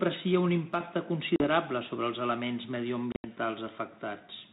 s'aprecia un impacte considerable sobre els elements mediambientals afectats.